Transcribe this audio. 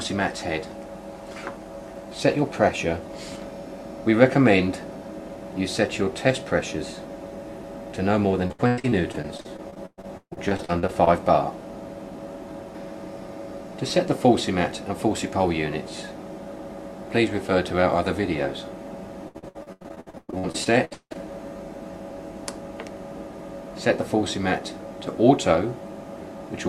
Forcimat head, set your pressure. We recommend you set your test pressures to no more than 20 newtons or just under 5 bar. To set the mat and pole units, please refer to our other videos. But once set, set the mat to auto which